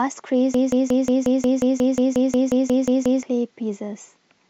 last craze clay pieces